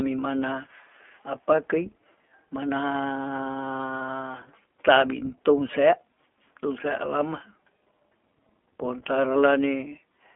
mimana apa kei mana tabin tongsea tongsea lama, pontar lane